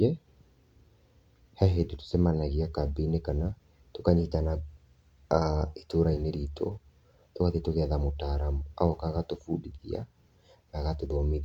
he hĩndĩ tũcemanagia kambĩinĩ kana tũkanyitana ĩtũra-ĩnĩ rĩitũ tũgathie tũgetha mũtaramu agoka agatũbũndithia, agatũthomithia